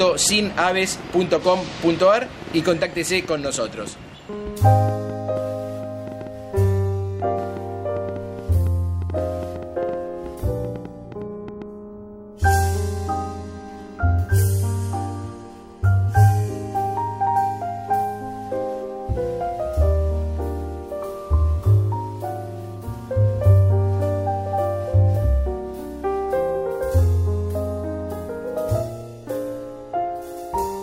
www.sinaves.com.ar y contáctese con nosotros.